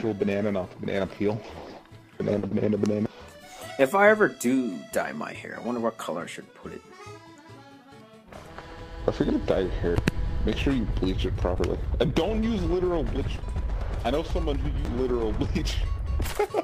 mm. banana, not the banana peel. Banana, banana, banana. If I ever do dye my hair, I wonder what color I should put it I forget to dye your hair, make sure you bleach it properly. And uh, don't use literal bleach. I know someone who used literal bleach.